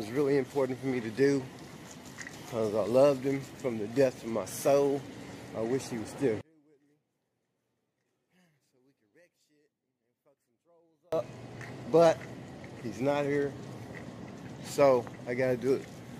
was really important for me to do because I loved him from the depths of my soul. I wish he was still here with me. so we can wreck shit and fuck some trolls up. But he's not here. So I gotta do it.